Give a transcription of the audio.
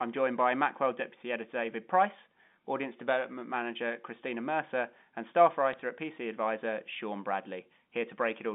I'm joined by Macworld Deputy Editor David Price, Audience Development Manager Christina Mercer, and Staff Writer at PC Advisor Sean Bradley, here to break it all